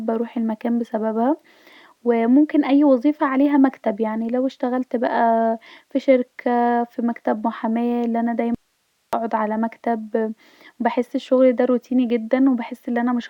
اروح المكان بسببها وممكن اي وظيفه عليها مكتب يعني لو اشتغلت بقي في شركه مكتب في محماه الي انا دايما اقعد علي مكتب بحس الشغل ده روتيني جدا ف انا مش